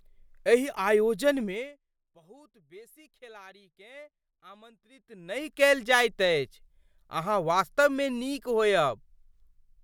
एहि आयोजनमे बहुत बेसी खे लाड़ीकेँ आमन्त्रित नहि कयल जाइत अछि। अहाँ वास्तवमे नीक होयब!